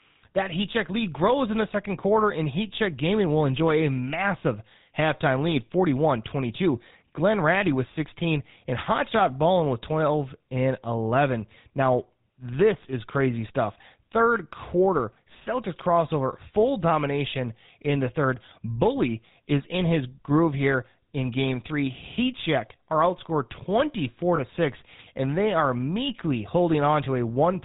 That heat check lead grows in the second quarter, and heat check gaming will enjoy a massive halftime lead 41 22. Glenn Raddy with 16, and Hotshot Ballin with 12 and 11. Now, this is crazy stuff. Third quarter, Celtics crossover, full domination in the third. Bully is in his groove here, in game three. Heat check are outscored 24 to 6, and they are meekly holding on to a one